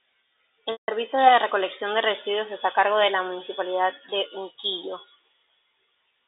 El servicio de recolección de residuos está a cargo de la Municipalidad de Unquillo.